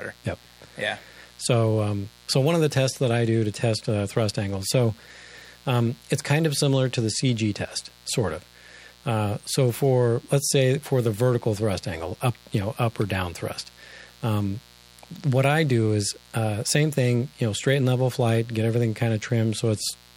Yep. Yeah. So, um, so one of the tests that I do to test uh, thrust angles. So, um, it's kind of similar to the CG test, sort of. Uh, so for let's say for the vertical thrust angle, up you know up or down thrust. Um, what I do is uh, same thing, you know, straight and level flight, get everything kind of trimmed so it's